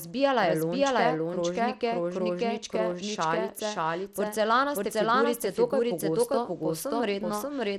Razbijala je lončke, krožnike, krožničke, šalice, porcelanaste figurice dokaj pogosto, povsem